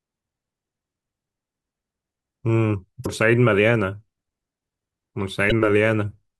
امم بورسعيد مليانة بورسعيد مليانة